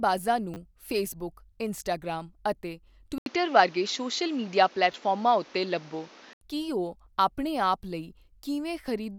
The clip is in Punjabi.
ਨੂੰ ਫੇਸਬੁੱਕ, ਇੰਸਟਾਗ੍ਰਾਮ ਅਤੇ ਟਵਿੱਟਰ ਵਰਗੇ ਸੋਸ਼ਲ ਮੀਡੀਆ ਪਲੇਟਫਾਰਮਾਂ ਉੱਤੇ ਲੱਭੋ ਕੀ ਉਹ ਆਪਣੇ ਆਪ ਲਈ ਕਿਵੇਂ ਖ਼ਰੀਦੋ